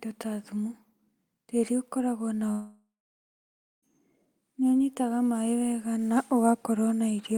indo ta thumu, tĩĩri ũkoragwo na Nĩũnyitaga maĩ wega naũgakorwo na irio